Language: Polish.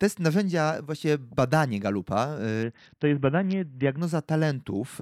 test narzędzia, właśnie badanie Galupa, y, to jest badanie diagnoza talentów